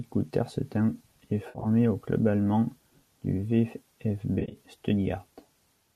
Aykut Erçetin est formé au club allemand du VfB Stuttgart.